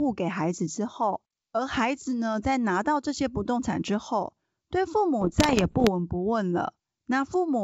户给孩子之后，而孩子呢，在拿到这些不动产之后，对父母再也不闻不问了。那父母